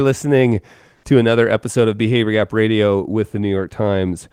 listening to another episode of Behavior Gap Radio with the New York Times.